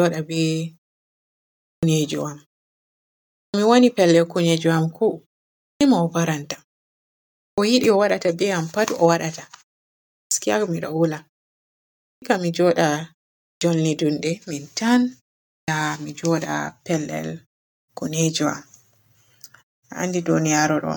njooda be kunneju am. To mi wooni pellel kuneju am tema o barantam. yiɗi o waadata be am pat o waadata. Gaskiya mi ɗo huula. Dikka mi njooda julli dunde mintan da da mi njooda pellel kuuneju am anndi duniyaru ɗo